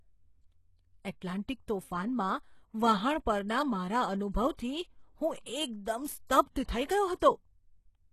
Atlantic તોફાનમાં વહાણ પરના મારા અનુભવથી હું એકદમ સ્તબ્ધ થઈ ગયો હતો!